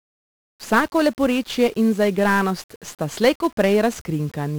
Vsako leporečje in zaigranost sta slej ko prej razkrinkani.